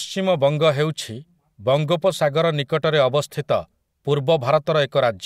ପଶ୍ଚିମବଙ୍ଗ ହେଉଛି ବଙ୍ଗୋପସାଗର ନିକଟରେ ଅବସ୍ଥିତ ପୂର୍ବ ଭାରତର ଏକ ରାଜ୍ୟ